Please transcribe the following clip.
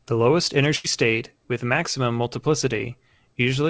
The lowest-energy state with maximum multiplicity usually